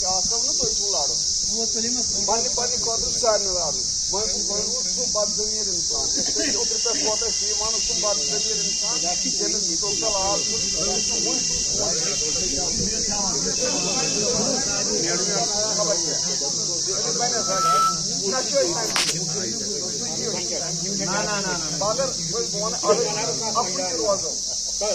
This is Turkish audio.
akılını doysunlar. Panni panni karnı sarnılar. Ben bu ben bu su badzenir insan. Peki oturup da kuata şiman su badzenir insan. Yeni sokaklar ağır. Bu su bu su. Father, was one other, African was